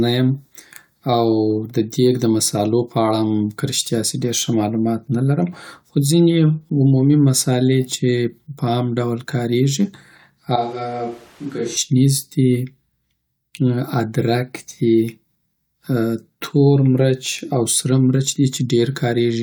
نیم او د دیګ دمصالو په اړه هم چندان معلومات نلرم خو ځینی یی عمومی مصالی چی په عام ډول کاریږی هغه کشنیز دی ادرک دی تور مرچ او سره مرچ دی چی ډیر کاریږی،